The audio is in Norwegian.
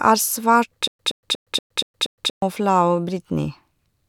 er svært småflau Britney.